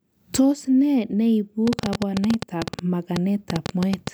Tos nee neibu kabwanetab magatetab moet?